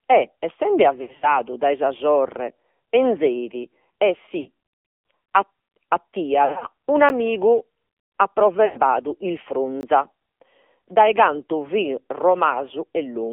e, essende avvisadu dae sa sorre, 'enzeit e si attiat un'amigu approverzadu isfrunza, dae cantu fit romasu e